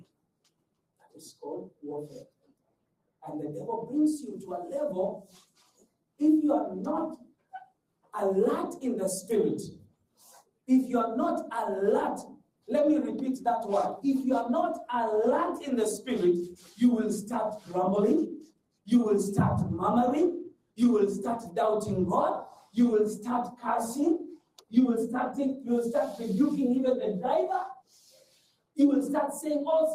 that is called warfare. And the devil brings you to a level, if you are not alert in the spirit, if you are not alert let me repeat that word. If you are not alert in the spirit, you will start grumbling, you will start murmuring, you will start doubting God, you will start cursing, you will start you will start rebuking even the driver. You will start saying all